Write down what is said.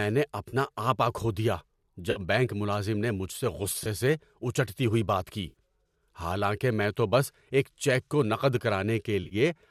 نے اپنا آپا کھو دیا جب بینک ملازم نے مجھ سے غصے سے اچٹتی ہوئی بات کی، حالاں کہ میں تو بس ایک چیک کو نقد کرانے کے لیے